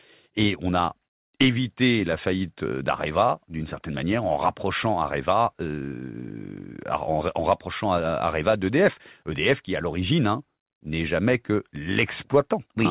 Et on a évité la faillite euh, d'Areva, d'une certaine manière, en rapprochant Areva, euh, en, rapprochant euh, Areva d'EDF. EDF qui, à l'origine, hein, n'est jamais que l'exploitant,